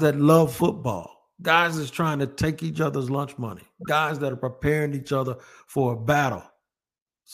that love football, guys that's trying to take each other's lunch money, guys that are preparing each other for a battle. So